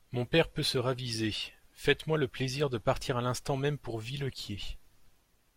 Mon père peut se raviser ; faites-moi le plaisir de partir à l'instant même pour Villequier.